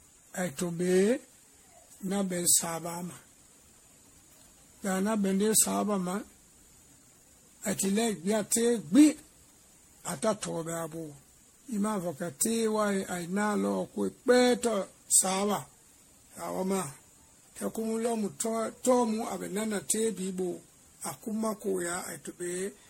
ai to bee na bɛŋ sáabáa ma, bɛimã ŋna bɛŋnde sáaba ma, ai ti lɛi gbia tee gbi a ta tɔɔ bɛ a boo, i ma a fɔ kɛ tee wae ai naã lɔɔ koe kpɛɛ tɔŋ sáaba a wa maã kɛ ko mu lɔ mu tɔ tɔmu a bɛ nana tee bii boo a kuŋ ma koyaa ai to bee